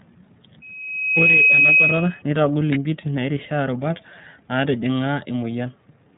Ore ena kuatata neitagol mpit nairishaa rubat naatijing'a emoyian.